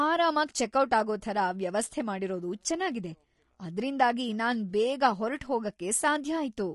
ಆರಾಮಾಗ್ ಚೆಕ್ಔಟ್ ಆಗೋ ಥರ ವ್ಯವಸ್ಥೆ ಮಾಡಿರೋದು ಚೆನಾಗಿದೆ, ಅದ್ರಿಂದಾಗಿ ನಾನ್ ಬೇಗ ಹೊರ್ಟ್‌ಹೋಗಕ್ಕೆ ಸಾಧ್ಯ ಆಯ್ತು.